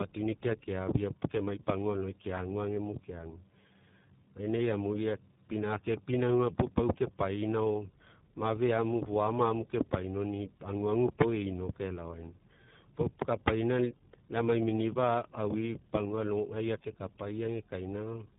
akeafia puo kemai pagua alogai keagu agemo keague. Egainai amui akepinauga puo kepainao, mafe amu, foama amu kepinauni'i, aguagu pau einoka elaoaona. Pau kapaina, lai emai minifa'a aui, pagua alogai akekapai age kaina ga.